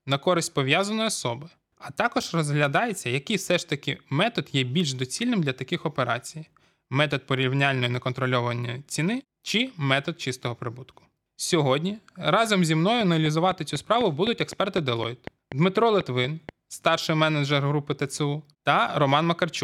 на користь пов'язаної особи, а також розглядається, який все ж таки метод є більш доцільним для таких операцій: метод порівняльної неконтрольованої ціни чи метод чистого прибутку. Сьогодні разом зі мною аналізувати цю справу будуть експерти Deloitte, Дмитро Литвин, старший менеджер групи ТЦУ, та Роман Макарчук,